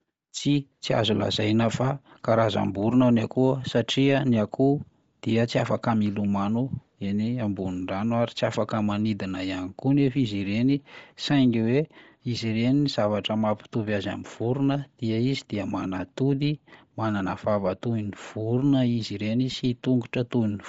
Tsia, tsy azo lazaina fa karazam-borona ny akoho satria ny akoho dia tsy afaka milomano eny ambony rano ary tsy afaka manidina ihany koa nefa izy ireny saingy hoe izy ireny ny zavatra mampitovy azy amin'ny vorona dia izy dia manatody, manana vava toy ny vorona izy ireny sy tongotra toy ny